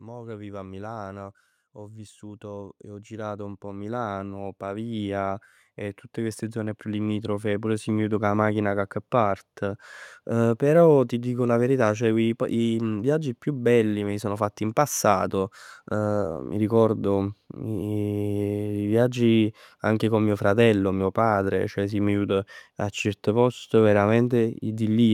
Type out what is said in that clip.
mo che vivo a Milano ho vissuto e ho girato un pò Milano, Pavia e tutt chest zone un pò più limitrofe. Pur simm jut cu 'a machin 'a cocche part. Però ti dico la verità, ceh i i viaggi più belli me li sono fatti in passato. Mi ricordo i viaggi anche con mio fratello, mio padre. Ceh simm jut a ciert post veramente idilliaci.